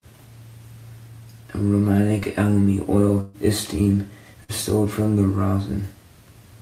Aromatic elemi oil is steam distilled from the resin.